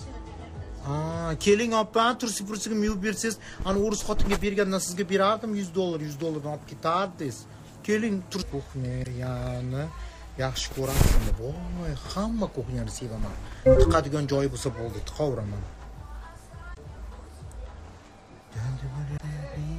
ekan keling opa tur pursiga yuvib bersangiz ana o'ris xotinga bergandan sizga berardim yuz dollar yuz dollardan olib ketardingiz keling tur kuxnyani yaxshi ko'rasizmi voy hamma kuxnyani sevaman tiqadigan joyi bo'lsa bo'ldi tiqaveraman